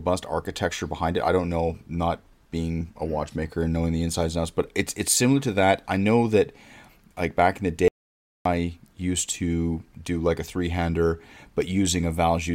robust architecture behind it. I don't know, not being a watchmaker and knowing the insides and outs, but it's it's similar to that. I know that, like back in the day, Panerai used to do like a three hander, but using a Valjoux